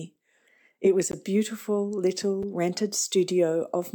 It was a beautiful little rented studio of my